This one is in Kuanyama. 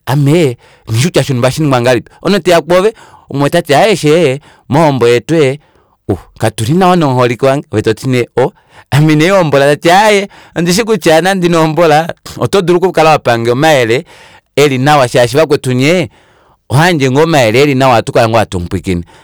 amee nghishi kutya shonumba ohashiningwa ngahelipi omunhu teya kwoove umwe otati aaye fyee mohombo yetu katuli nawa nomoholike wange ove toti nee ame inandihombola ondishi kutya nande inohombola oto dulu okukala wapange omayele elinawa shaashi vakwetu nyee ohamuyandje ngoo omayele elinawa ohatu kala ngoo hatu mupwiikine